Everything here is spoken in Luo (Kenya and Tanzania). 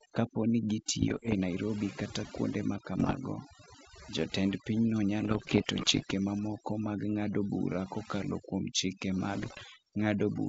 Kapo ni gitiyo e nairobi kata kuonde ma kamago, jatend pinyno nyalo keto chike mamoko mag ng'ado bura kokalo kuom chike mag ng'ado